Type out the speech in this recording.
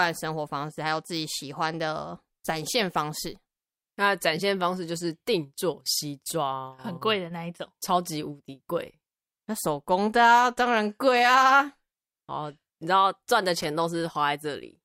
的生活方式，还有自己喜欢的展现方式。那展现方式就是定做西装，很贵的那一种，超级无敌贵。那手工的啊，当然贵啊，哦，你知道赚的钱都是花在这里，